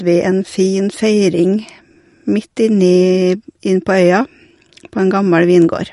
vi en fin feiring midt inni innpå øya, på en gammel vingård.